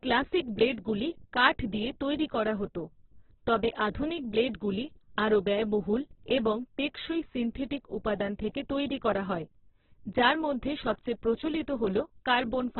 classic ব্লেডগুলি কাঠ দিয়ে তৈরি করা হত, তবে আধুনিক ব্লেডগুলি আরও ব্যয়বহুল এবং টেকসই সিন্থেটিক উপাদান থেকে তৈরি করা হয়, যার মধ্যে সবচেয়ে প্রচলিত হল কার্বন